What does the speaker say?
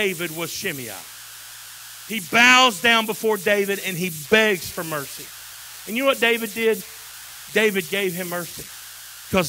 David was Shimei. He bows down before David and he begs for mercy. And you know what David did? David gave him mercy because